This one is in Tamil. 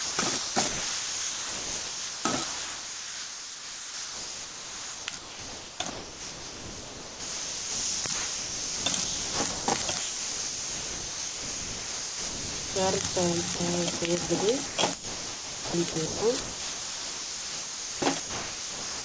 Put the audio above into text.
agar sampai kulit lebih lebih kendang